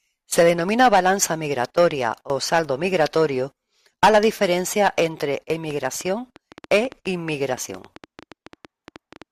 Se denomina balanza migratoria o saldo migratorio a la diferencia entre emigración e inmigración.